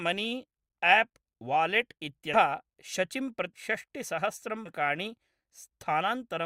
money app wallet इत्यतः शचिं प्रति षष्टिसहस्रं रूप्यकाणि स्थानान्तरं